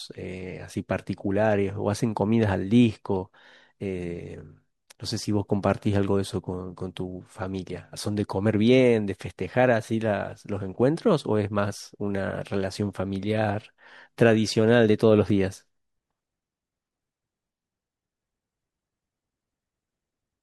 eh, así particulares o hacen comidas al disco. Eh, no sé si vos compartís algo de eso con, con tu familia. ¿Son de comer bien, de festejar así las, los encuentros o es más una relación familiar tradicional de todos los días?